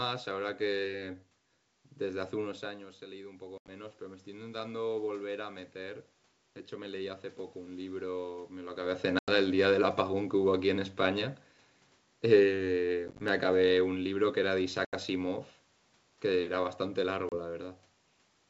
más, ahora que Desde hace unos años he leído un poco menos, pero me estoy intentando volver a meter. De hecho, me leí hace poco un libro, me lo acabé hace nada, el día del apagón que hubo aquí en España. Eh, me acabé un libro que era de Isaac Asimov, que era bastante largo, la verdad.